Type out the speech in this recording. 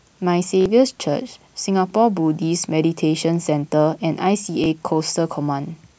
My Saviour's Church Singapore Buddhist Meditation Centre and I C A Coastal Command